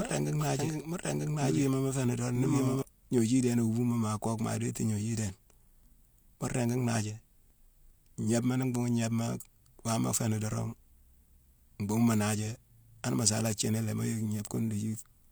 niirma mu ringi-mu ringi nhanjé. Nii wiima mu féni dorong, ni mo gnoju idééne i wo buumo, ma kooke, ma déti ignoju idééne, mu ringi nhanjé. Gnébma ni mbhuughune gnébma woma féni dorong, mbhuughune mu naajé, ane mu sa la jiini lé, mu yick gnébe gune ndhéji